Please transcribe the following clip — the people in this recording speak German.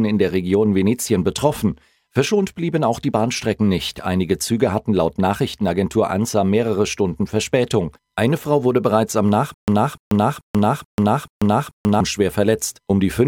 in der Region Venetien betroffen. Verschont blieben auch die Bahnstrecken nicht. Einige Züge hatten laut Nachrichtenagentur ANSA mehrere Stunden Verspätung. Eine Frau wurde bereits am Nachmittag schwer verletzt. Um die